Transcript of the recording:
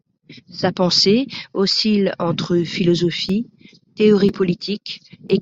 Sa pensée oscille entre philosophie, théorie politique et